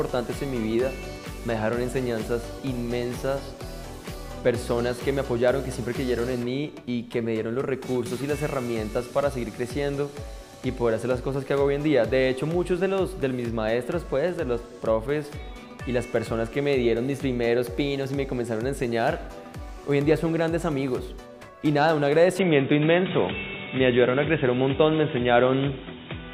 importantes en mi vida. Me dejaron enseñanzas inmensas. Personas que me apoyaron, que siempre creyeron en mí y que me dieron los recursos y las herramientas para seguir creciendo y poder hacer las cosas que hago hoy en día. De hecho, muchos de, los, de mis maestros, pues, de los profes y las personas que me dieron mis primeros pinos y me comenzaron a enseñar, hoy en día son grandes amigos. Y nada, un agradecimiento inmenso me ayudaron a crecer un montón, me enseñaron